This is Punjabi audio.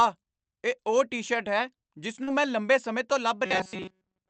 ਇਹ ਉਹ ਟੀ ਸ਼ਰਟ ਹੈ ਜਿਸ ਨੂੰ ਮੈਂ ਲੰਬੇ ਸਮੇਂ ਤੋਂ ਲੱਭ ਰਿਹਾ ਸੀ